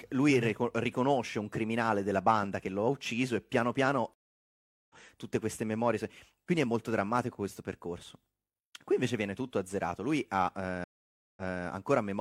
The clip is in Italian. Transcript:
lui mm. rico- riconosce un criminale della banda che lo ha ucciso e piano piano tutte queste memorie, quindi è molto drammatico questo percorso qui invece viene tutto azzerato. Lui ha eh, ancora